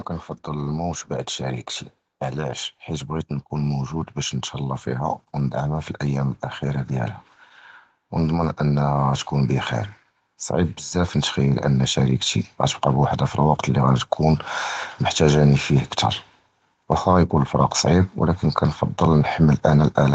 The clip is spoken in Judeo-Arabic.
קִנְפַדַּל אִל-מוּת בְּעַד שֻרִיקְתִי, עַלַאש? חִית בְּغִית אִקּוּן מֻוְג'וּד בַּאש נִתְהַלָּא פִיהָ וְנִדַעְמֶה פִי אִל-אַיָּאּם אִל-אַחִירָה דִיַּלְהָא, וְנִדַמֶּן בִּלִי תִקּוּן בְּחֵ'יּר. צַעִיב בְּזַאפ נִתְחַ'יַּל בִּלִי שֻרִיקְתִי קִתִּבְּקָא בְּוַחְדְהָא פִי אִל-וַקְתִי לִי קִתִּקּוּן מְחְתַאגְנִי פִיהו קְתַר. וְאַמַּא גִיְקוּן אִל-פִרָאק צַעִיב, וְאַלַא קִנְפַדַּל נַחְמֶל אִנַא אִל-אֻלְמ